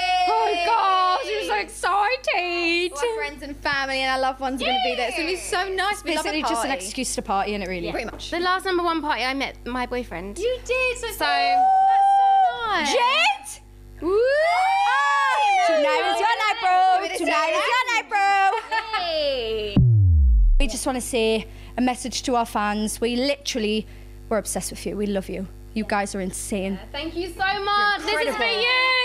Oh gosh, I'm so excited. All our friends and family and our loved ones are going to be there. It's going to be so nice. It's basically just an excuse to party, isn't it? Really, yeah. pretty much. The last number one party, I met my boyfriend. You did. So, so that's so nice. Jet. Woo! Oh, tonight is your night, bro. Tonight is your night, bro. We just want to say a message to our fans. We literally, were obsessed with you. We love you. You guys are insane. Yeah, thank you so much. This is for you. You